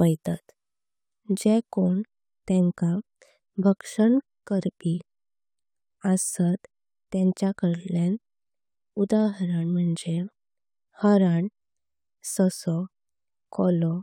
लिपायतात। जे कोण तेंका भक्षण करप असत तेंच्य काडल्यांक उदाहरण। म्हंजे हरण, ससो, कोलो